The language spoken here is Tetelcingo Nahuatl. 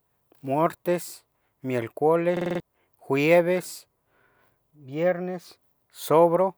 muartes, miercolex, juieves, viernes, saboroh,